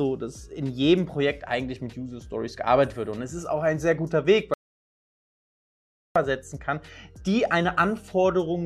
so, dass in jedem Projekt eigentlich mit User Stories gearbeitet wird. Und es ist auch ein sehr guter Weg, weil hineinversetzen kann, die eine Anforderung